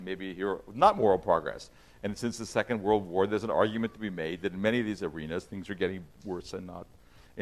may be here not moral progress. And since the Second World War, there's an argument to be made that in many of these arenas, things are getting worse and not,